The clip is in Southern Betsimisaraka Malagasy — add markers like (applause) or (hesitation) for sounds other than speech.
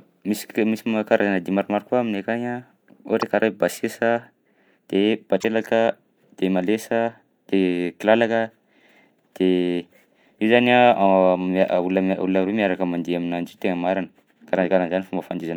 misy k- misy ma- karazana dihy maromaro koa aminay akagny a, ohatra hoe karaha hoe basesa, de batrelaka, de malesa, de kilalaka. De io zany a am- (hesitation) olona na- olona roy miaraka mandihy aminanjy io tegna marigna, karakaraha an'zany fomba fandihizana